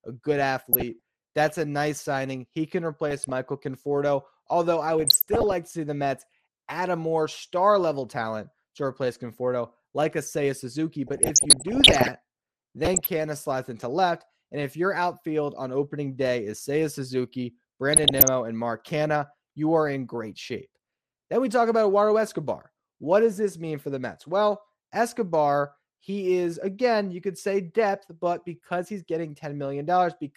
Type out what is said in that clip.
a good athlete. That's a nice signing. He can replace Michael Conforto, although I would still like to see the Mets add a more star level talent to replace Conforto, like a Suzuki. But if you do that, then Canha slides into left. And if your outfield on opening day is a Suzuki, Brandon Nimmo, and Mark Canha, you are in great shape. Then we talk about Eduardo Escobar. What does this mean for the Mets? Well, Escobar, he is, again, you could say depth, but because he's getting $10 million,